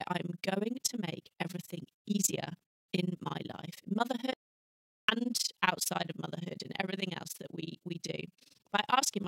I'm going to make everything easier in my life, motherhood and outside of motherhood and everything else that we we do by asking